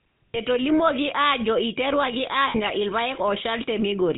Etolimuoki aajo eiterwaki aanya irpaek ooshal te Migori.